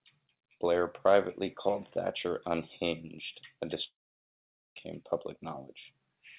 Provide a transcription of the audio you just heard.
Blair privately called Thatcher "unhinged", a description became public knowledge.